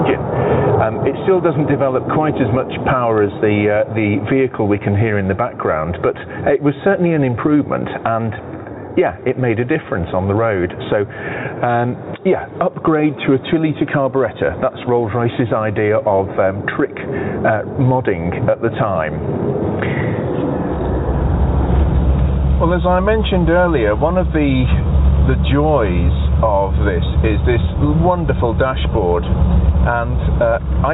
engine. Um, it still doesn't develop quite as much power as the, uh, the vehicle we can hear in the background, but it was certainly an improvement and yeah, it made a difference on the road. So um, yeah, upgrade to a two litre carburettor. That's Rolls Royce's idea of um, trick uh, modding at the time. Well, as I mentioned earlier, one of the the joys of this is this wonderful dashboard, and uh, I